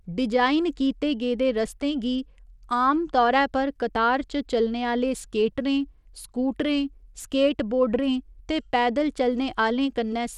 design कीते गेदे रस्तें गी आमतौरै पर कतार च चलने आह्‌ले स्केटरें, स्कूटरें, स्केटबोर्डरें ते पैदल चलने आह्‌लें कन्नै